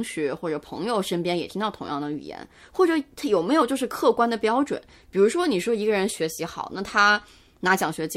学或者朋友身边也听到同样的语言？或者他有没有就是客观的标准？比如说，你说一个人学习好，那他拿奖学金